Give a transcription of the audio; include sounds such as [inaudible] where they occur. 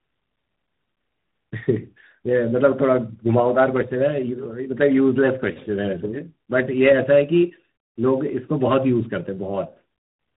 [laughs] ये मतलब थोड़ा घुमावदार क्वेश्चन है यू- मतलब यूजलेस क्वेश्चन है वैसे बट ये But ये ऐसा है कि लोग इसको बहुत यूज करते हैं बहुत